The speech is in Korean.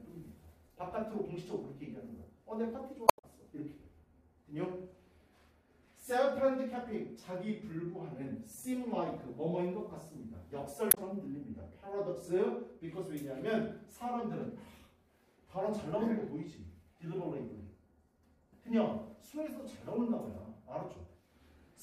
뿐입니다. 바깥으로 공식적으로 그렇게 얘기하는 거야. 어, 내 파티 좋아서 나갔어. 이렇게. 됐냐? 셀프랜드 캠핑 자기 불구하는 seem like 뭐뭐인 것 같습니다. 역설처럼 들립니다. paradox because 왜냐하면 사람들은 단어 아, 잘 나오는 거 보이지? 딜러버레이블 그냥 수능에서잘 나온다 거야. 알았죠?